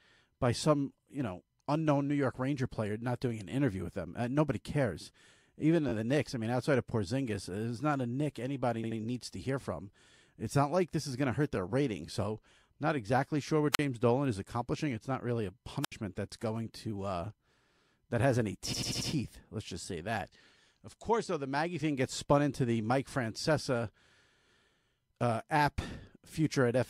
by some, you know, unknown New York Ranger player not doing an interview with them. Uh, nobody cares. Even in the Knicks, I mean, outside of Porzingis, there's not a Knick anybody needs to hear from. It's not like this is going to hurt their rating. So, not exactly sure what James Dolan is accomplishing. It's not really a punishment that's going to uh, that has any teeth. Let's just say that. Of course, though, the Maggie thing gets spun into the Mike Francesa uh, app future at